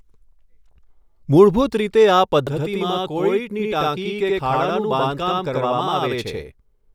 મૂળભૂત રીતે આ પદ્ધતિમાં કૉળીટની ટાંકી કે ખાડાનું બાંધકામ કરવામાં આવે છે.